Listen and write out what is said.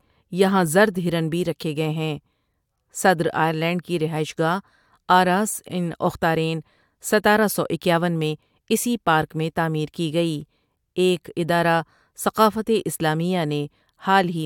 یہاں زرد ہرن بھی رکھے گٮۓ ہیں صدر آئرلینڈ کی رہائش گاہ آراس ان اوختارین ستارہ سو اکیاون میں اسی پارک میں تعمیر کی گئی ایک ادارہ ثقافتِ اسلامیہ نے حال ہی